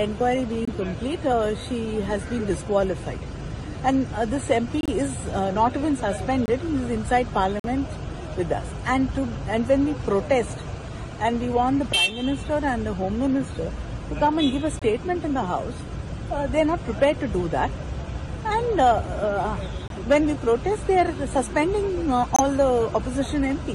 inquiry being complete, she has been disqualified. And this MP is not even suspended, he is inside parliament with us. And to and when we protest, and we want the Prime Minister and the Home Minister to come and give a statement in the House, uh, they're not prepared to do that. And uh, uh, when we protest, they're suspending uh, all the opposition